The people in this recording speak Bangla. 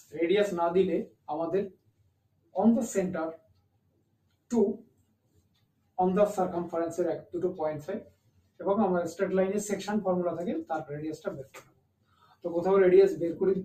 রেডিয়াস না দিলে আমাদের on the centre to on the সার্কামফারেন্সের এক দুটো পয়েন্ট হয় এবং আমার স্ট্রেট লাইনের সেকশন ফর্মুলা থাকে তার রেডিয়াসটা বের করে নেবো তো কোথাও রেডিয়াস বের করে